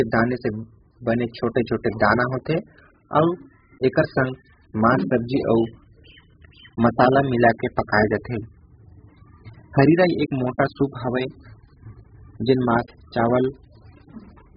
हवे।